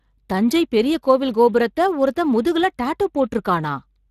தஞ்சை பெரிய கோவில் கோபுரத்தை ஒருத்தன் முதுகுல டாட்டூ போட்டு இருக்கானா?